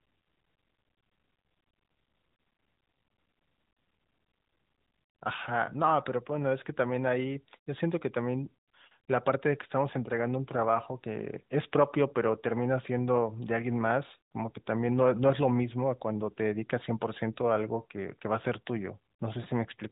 Ajá, no, pero bueno, es que también ahí, yo siento que también la parte de que estamos entregando un trabajo que es propio, pero termina siendo de alguien más, como que también no, no es lo mismo a cuando te dedicas 100% a algo que, que va a ser tuyo. No sé si me explico,